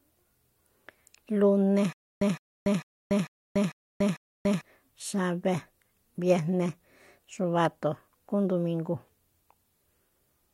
Lune, xabe, biajne, xubato kú ndumingu.